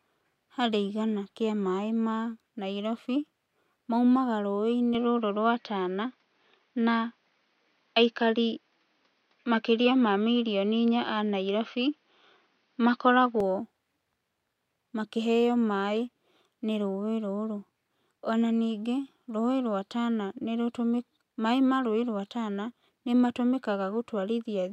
harĩ igana kĩa maĩ ma Nairobi, maumaga rũĩinĩ rũrũ rwa Tana, na aikari makĩria ma mirioni inya a Nairobi, makoragwo makĩheo maĩ nĩ rũĩ rũrũ. Ona ningĩ rũĩ rwa Tana nĩrũtũmĩkaga, maĩ ma rũĩ rwa Tana nĩmatũmĩkaga gũtwarithia